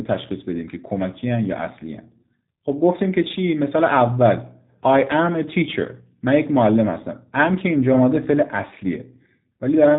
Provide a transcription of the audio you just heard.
تشخیص بدیم که کمکی هن یا اصلی هن. خب گفتیم که چی مثال اول I am a teacher من یک معلم هستم ام که اینجا اومده فعل اصلیه ولی دارم